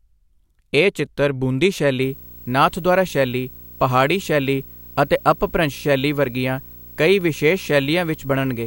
ਇਹ ਚਿੱਤਰ ਬੂੰਦੀ ਸ਼ੈਲੀ, ਨਾਥਦੁਆਰਾ ਸ਼ੈਲੀ, ਪਹਾੜੀ ਸ਼ੈਲੀ ਅਤੇ ਅਪਭ੍ਰੰਸ਼ ਸ਼ੈਲੀ ਵਰਗੀਆਂ ਕਈ ਵਿਸ਼ੇਸ਼ ਸ਼ੈਲੀਆਂ ਵਿੱਚ ਬਣਨਗੇ।